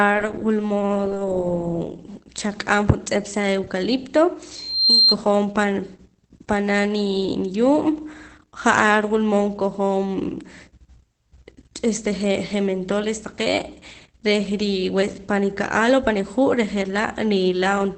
wulmodo chaq'aam juntz'ep sa eucalipto y nkojom pan pana' nii niyuub' ja'ar wulmood kojom este je' je' meltones taqee' reh riweh o pani ka'al o paniju' reh je'laa rila onteera